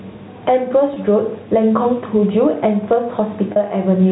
Empress Road Lengkong Tujuh and First Hospital Avenue